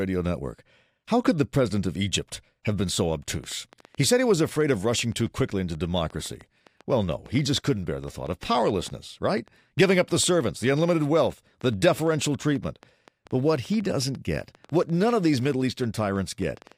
Radio Network. How could the president of Egypt have been so obtuse? He said he was afraid of rushing too quickly into democracy. Well, no, he just couldn't bear the thought of powerlessness, right? Giving up the servants, the unlimited wealth, the deferential treatment. But what he doesn't get, what none of these Middle Eastern tyrants get,